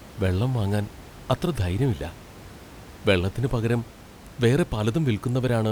വെള്ളം വാങ്ങാൻ അത്ര ധൈര്യം ഇല്ല, വെള്ളത്തിന് പകരം വേറെ പലതും വിൽക്കുന്നവരാണ്